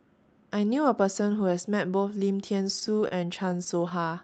I knew A Person Who has Met Both Lim Thean Soo and Chan Soh Ha